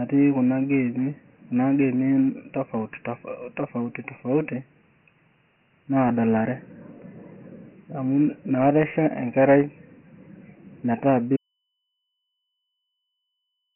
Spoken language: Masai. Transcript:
natii kuna gemii tofautitofauti nadalare nkera amu nakata isho enkerai metaa busy